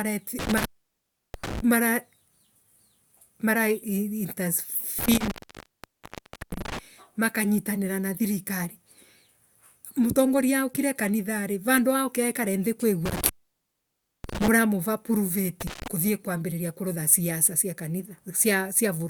mara. Mara interfere makanyitanira na thirikari. mutongoria aukire kanithari vando auke ekare nithi kuigua muramuva pulviti kuthie kwambiriria gweka siasa cia kanitha cia cia